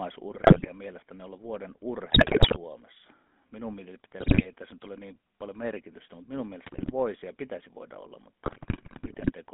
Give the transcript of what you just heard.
vammaisurheilija mielestäni olla vuoden urheilija Suomessa. Minun mielipiteelläni ei tässä nyt ole niin paljon merkitystä, mutta minun mielestäni voisi ja pitäisi voida olla, mutta miten te